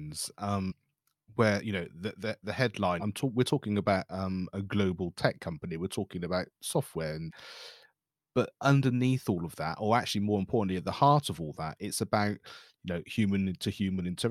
um, where you know the, the, the headline I'm we're talking about um, a global tech company, we're talking about software and but underneath all of that or actually more importantly at the heart of all that it's about you know human to human